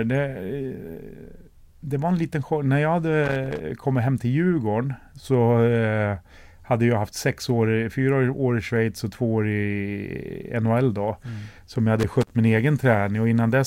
det, eh, det var en liten chock. När jag hade kommit hem till Djurgården så eh, hade jag haft sex år, fyra år i Schweiz och två år i NHL då. Mm. Som jag hade skött min egen träning och innan dess